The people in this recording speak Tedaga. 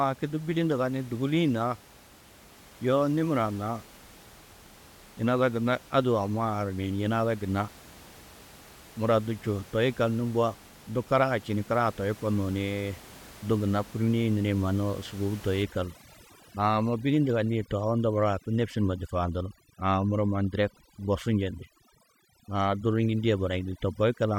a haki du bîdi nduganiĩ dûguli-ĩ naa, yoo nimir-ã naa, yina ada gunna adûo aũwaa haraniĩn? Yina ada gunna, mura du čûo. Toi yikallu nû mbo, du karaha čî ni, karaha ti hi kônuũ nii, du gunna kûruniĩ nirĩ mannu sûbou toi yikallu. Aã amma bîdi nduganîe tohoo, unda muro haki nêfsi numa difaandunú. Aã muro mannu direk gorsu njendi. Aã durrunjindîe barayindi, to koo yikallu